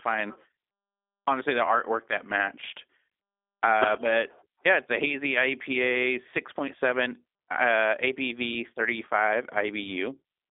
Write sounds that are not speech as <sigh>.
find, honestly, the artwork that matched. Uh, <laughs> but yeah, it's a hazy IPA, six point seven uh, ABV 35 IBU,